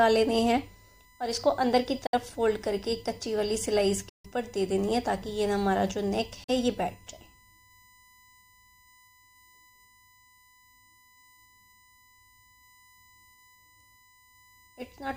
लेने हैं और इसको अंदर की तरफ फोल्ड करके एक कच्ची वाली सिलाई इसके ऊपर दे देनी है ताकि ये ना हमारा जो नेक है ये बैठ जाए नॉट